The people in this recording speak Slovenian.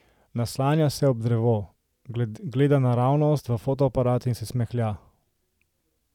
Naslanja se ob drevo, gleda naravnost v fotoaparat in se smehlja.